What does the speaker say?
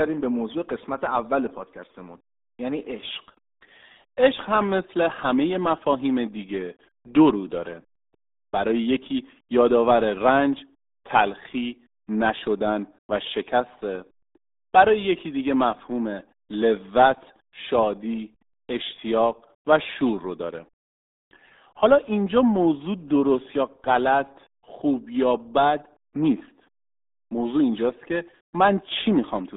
به موضوع قسمت اول پادکستمون یعنی عشق عشق هم مثل همه مفاهیم دیگه دو رو داره برای یکی یادآور رنج، تلخی، نشدن و شکسته برای یکی دیگه مفهوم لذت، شادی، اشتیاق و شور رو داره حالا اینجا موضوع درست یا غلط، خوب یا بد نیست موضوع اینجاست که من چی میخوام تو